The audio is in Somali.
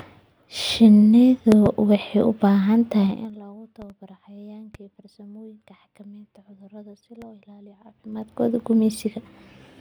Shinnidu waxay u baahan tahay in lagu tababaro cayayaanka iyo farsamooyinka xakamaynta cudurrada si loo ilaaliyo caafimaadka gumeysiga.